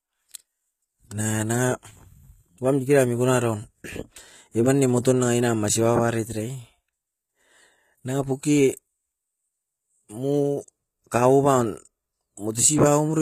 Nanga na wam dikuna mikuna rowan evan ne mou tunai na masiba barit era e, nanga poki emou kauvan motosi baumorit